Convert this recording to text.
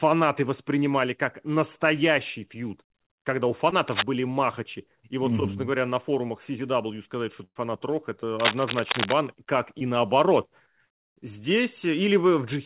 фанаты воспринимали как настоящий фьюд, когда у фанатов были махачи. И вот, mm-hmm. собственно говоря, на форумах CZW сказать, что ты фанат рох это однозначный бан, как и наоборот. Здесь, или вы в, в